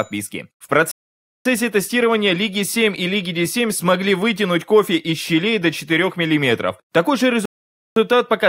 подписки. В процессе тестирования Лиги 7 и Лиги D7 смогли вытянуть кофе из щелей до 4 мм. Такой же результат